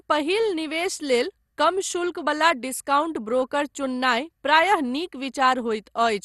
पहिल निवेश लेल कम शुल्क वला डिस्काउंट ब्रोकर चुननाय प्रायः नीक विचार होइत अछि।